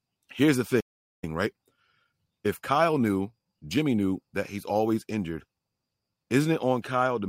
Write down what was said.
here's the thing, right? If Kyle knew, Jimmy knew that he's always injured, isn't it on Kyle to